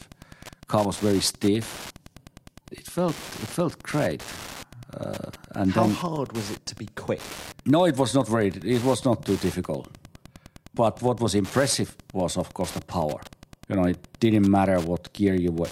Car was very stiff. It felt it felt great. Uh, and how then, hard was it to be quick? No, it was not very. It was not too difficult. But what was impressive was, of course, the power. You know, it didn't matter what gear you were